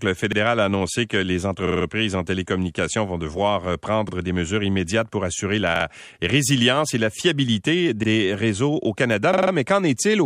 le fédéral a annoncé que les entreprises en télécommunications vont devoir euh, prendre des mesures immédiates pour assurer la résilience et la fiabilité des réseaux au Canada. Mais qu'en est-il au